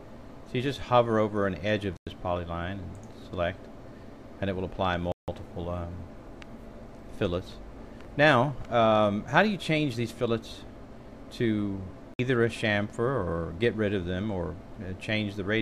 so you just hover over an edge of this polyline and select and it will apply multiple um, fillets now um, how do you change these fillets to either a chamfer or get rid of them or uh, change the